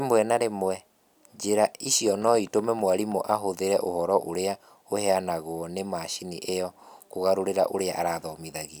Rĩmwe na rĩmwe, njĩra icio no itũme mwarimũ ahũthĩre ũhoro ũrĩa ũheanagwo nĩ macini ĩyo kũgarũrĩra ũrĩa arathomithia.